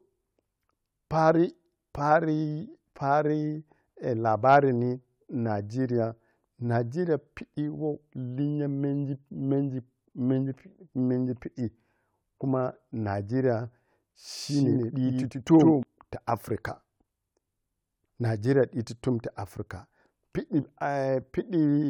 pari, pari. pari eh labarini nigeria, nijeriya piɓɓi woh linya mengi, mengi mengi pi mengi piɓɓi khuma nigeria shine ɓiti dom ti africa nijeriya ɓiti dom ti africa piɓɓi eh piɓɓi